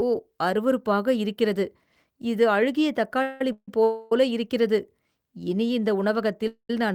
அருவருப்பாக இருக்கிறது! இது அழுகிய தக்காளி போல இருக்கிறது, இனி இந்த உணவகத்தில் நான்